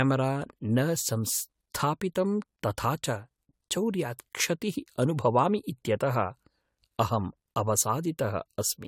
Camera न संस्थापितं तथा च चोर्यात् क्षतिः अनुभवामि इत्यतः अहम् अवसादितः अस्मि।